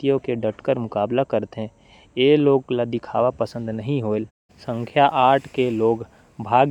के सामना करना पड़त हे। नंबर आठ ले जुड़े लोगन